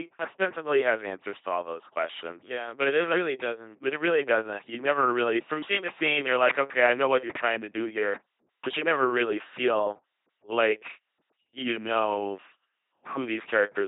ostensibly has answers to all those questions. Yeah, but, but it, it doesn't, really doesn't. But it really doesn't. You never really, from scene to scene, you're like, okay, I know what you're trying to do here, but you never really feel like you know who these characters